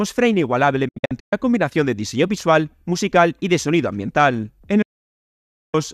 atmósfera inigualable mediante una combinación de diseño visual, musical y de sonido ambiental. En 2,